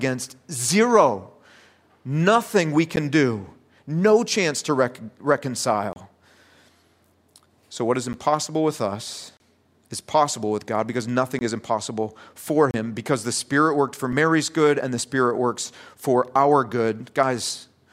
against. Zero. Nothing we can do. No chance to rec- reconcile. So, what is impossible with us is possible with God because nothing is impossible for him because the Spirit worked for Mary's good and the Spirit works for our good. Guys,